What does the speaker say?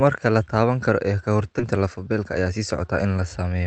Horumarka la taaban karo ee ka hortagga daawaynta lafo-beelka ayaa sii socota in la sameeyo.